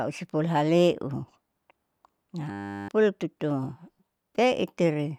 au ispul haleu au ispul haleu nah au ispul tutu eitire